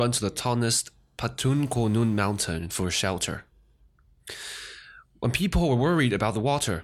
run to the tallest Patun Koonun mountain for shelter. When people were worried about the water,